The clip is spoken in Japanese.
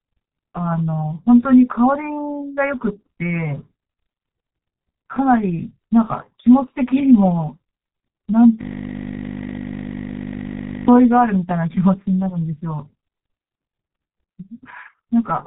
あの、本当に香りが良くって、かなり、なんか気持ち的にも、なんて潤いがあるみたいな気持ちになるんですよ。なんか、